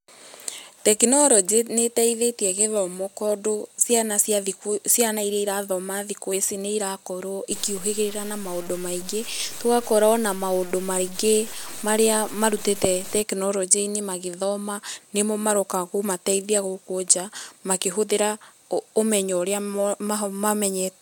Tekinoronjĩ nĩ ĩteithĩtie gĩthomo tondũ ciana cia thikũ ici, ciana iria irathoma thikũ ici nĩ irakorwo ikĩũhĩgĩrĩra na maũndũ maingĩ, tũgakorwo na maũndũ maingĩ marĩa marutĩte tekinoronjĩ-inĩ magĩthoma, nĩmo maroka kũmateithia gũkũ nja, makĩhũthĩra ũmenyo ũrĩa mamenyete